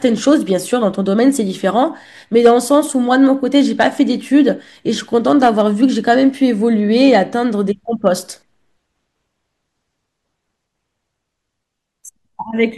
choses, bien sûr, dans ton domaine, c'est différent, mais dans le sens où moi, de mon côté, j'ai pas fait d'études et je suis contente d'avoir vu que j'ai quand même pu évoluer et atteindre des bons postes. Avec